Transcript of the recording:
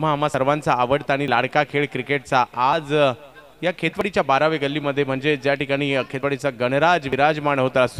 तुम्हा आम्हा सर्वांचा आवडता आणि लाडका खेळ क्रिकेटचा आज या खेतवाडीच्या बाराव्या गल्लीमध्ये म्हणजे ज्या ठिकाणी खेतवाडीचा गणराज विराजमान होत असतो